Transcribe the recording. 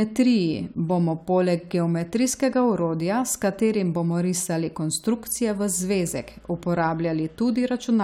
geometriji bomo poleg geometrijskega orodja, s katerim bomo risali konstrukcije v zvezek, uporabljali tudi